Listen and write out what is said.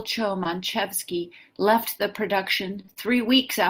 Milcho Manchevski left the production three weeks